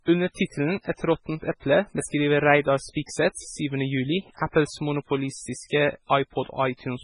Under tittelen «Et råttent eple» beskriver Reidar Spigseth 7. juli Apples monopolistiske iPod- og